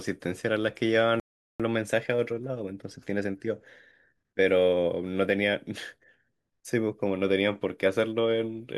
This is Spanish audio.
resistencia eran las que llevaban los mensajes a otros lados, pues, entonces tiene sentido, pero no tenían, sí, pues como no tenían por qué hacerlo en,